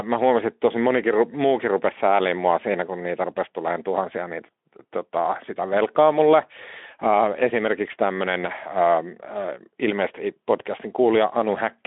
mä huomasin, että tosi monikin muukin rupesi sääliin mua siinä, kun niitä rupesi tulemaan tuhansia niitä tota, sitä velkaa mulle. Äh, esimerkiksi tämmöinen äh, ilmeisesti podcastin kuulija Anu